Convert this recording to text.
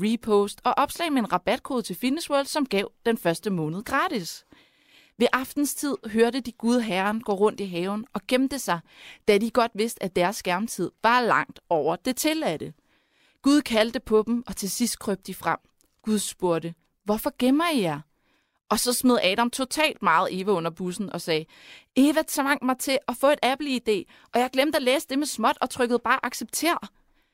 repost og opslag med en rabatkode til Fitness World, som gav den første måned gratis. Ved aftenstid hørte de Gud Herren gå rundt i haven og gemte sig, da de godt vidste, at deres skærmtid var langt over det tilladte. Gud kaldte på dem, og til sidst krøb de frem. Gud spurgte, hvorfor gemmer I jer? Og så smed Adam totalt meget Eva under bussen og sagde, Eva tvang mig til at få et apple idé og jeg glemte at læse det med småt og trykkede bare accepter.